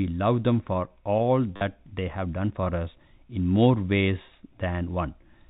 we love them for all that they have done for us in more ways than one.